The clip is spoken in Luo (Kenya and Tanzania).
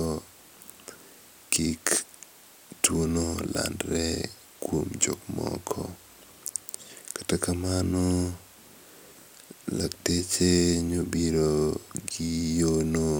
kik tuono landre kuom jok moko kata kamano lakteche nobiro gi yono